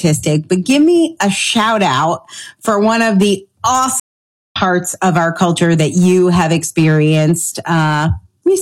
autistic, but give me a shout out for one of the awesome parts of our culture that you have experienced uh,